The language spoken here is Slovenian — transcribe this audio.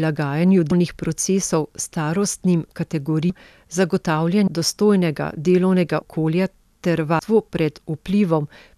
prilagajanju delovnih procesov starostnim kategorijam, zagotavljanju dostojnega delovnega okolja ter varstvu pred vplivom